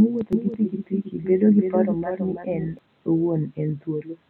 mowuotho gi pikipiki bedo gi paro mar ni en owuon en thuolo.